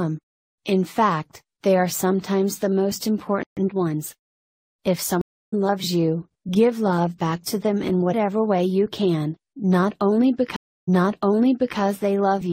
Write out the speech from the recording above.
In fact, they are sometimes the most important ones, if someone loves you, give love back to them in whatever way you can, not only because they love